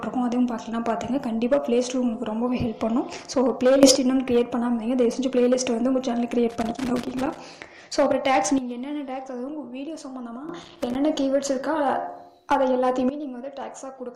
போட்டிருக்கோம் அதுவும் பார்த்தீங்கன்னா பார்த்துங்க கண்டிப்பாக ப்ளே உங்களுக்கு ரொம்பவே ஹெல்ப் பண்ணும் ஸோ ப்ளேலிஸ்ட் இன்னும் க்ரியேட் பண்ணாமல் தயவு செஞ்சு பிளேலிஸ்ட் வந்து உங்கள் சேனல் க்ரியேட் பண்ணிக்கோங்க ஓகேங்களா ஸோ அப்புறம் டேக்ஸ் நீங்கள் என்னென்ன டேக்ஸ் அதுவும் உங்கள் வீடியோ சம்மந்தமாக என்னென்ன கீவேர்ட்ஸ் இருக்கா அதை எல்லாத்தையுமே நீங்கள் வந்து டேக்ஸாக கொடுக்கலாம்